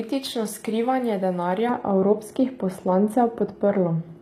politično skrivanje denarja evropskih poslancev podprlo.